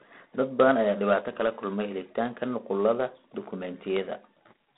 Dad badan ayaa dhibaato kala kulma helitaanka nuqullada dukumeentiyada.